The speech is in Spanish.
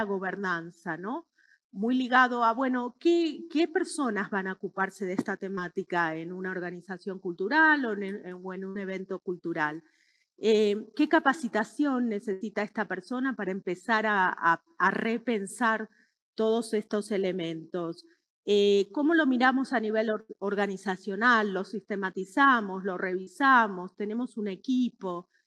gobernanza, ¿no? muy ligado a, bueno, ¿qué, ¿qué, personas van a ocuparse de esta temática en una organización cultural o en, un evento cultural? Eh, ¿Qué capacitación necesita esta persona para empezar a, repensar todos estos elementos? Eh, ¿Cómo lo miramos a nivel organizacional? ¿Lo sistematizamos? ¿Lo revisamos? ¿Tenemos un equipo